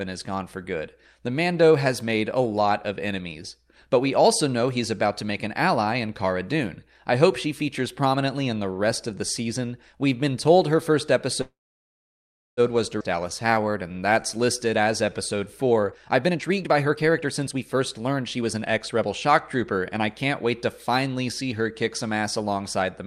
is gone for good. The Mando has made a lot of enemies. But we also know he's about to make an ally in Cara Dune. I hope she features prominently in the rest of the season. We've been told her first episode was Dallas Howard, and that's listed as episode 4. I've been intrigued by her character since we first learned she was an ex rebel shock trooper, and I can't wait to finally see her kick some ass alongside the